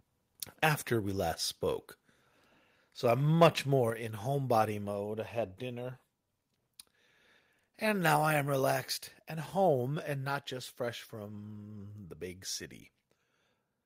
after we last spoke. So I'm much more in homebody mode. I had dinner. And now I am relaxed and home and not just fresh from the big city.